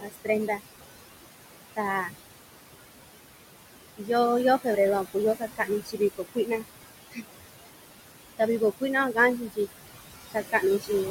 kastrenda ta yoo yoo febreru van kuu yoo sakaꞌnu‑chi viko kuiꞌna ta viko kuiꞌna van kaꞌan‑chi tyi sakaꞌnu‑chi